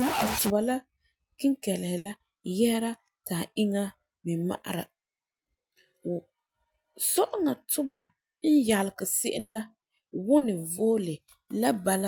la a tuba la kinkelese la yesera ta inya la ma'ara. Sɔ'ɔŋa tuba n yalege se'em la wuni voole la bala